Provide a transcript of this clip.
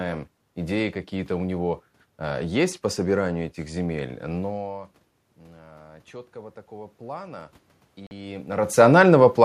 идеи какие-то у него э, есть по собиранию этих земель, но э, четкого такого плана и рационального